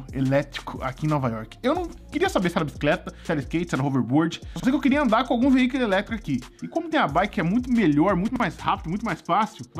elétrico aqui em Nova York. Eu não queria saber se era bicicleta, se era skate, se era hoverboard. Só sei que eu queria andar com algum veículo elétrico aqui. E como tem a bike que é muito melhor, muito mais rápido, muito mais fácil,